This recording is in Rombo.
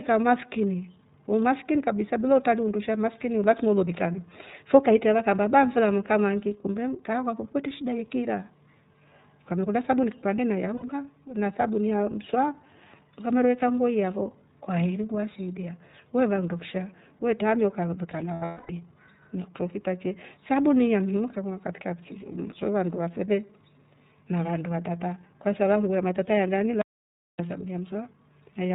rika umaskini, umaskini kabisa bila utarli undusha umaskini lasma ulololikane fe ukaitra vakaamba abaa mfe a mkamangi kumbe kaakwafo kwetre shida ye kira kamene kolya sabuni kipande na yaunga na sabuni ya mswa ukameroveka nguo yafo kwaheri wasiilia, weewa undusha we traamia ukalolikana vafele nikutro kutakiwe sabuni ya muhimu kama katrika ikusisa nisawandu vafele na vandu vatata kwasababu, vanatata lasma na sabuni ya mswa na